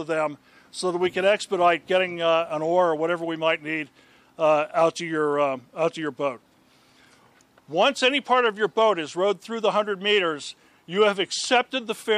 of them so that we can expedite getting uh, an oar or whatever we might need uh, out to your um, out to your boat. Once any part of your boat is rowed through the 100 meters, you have accepted the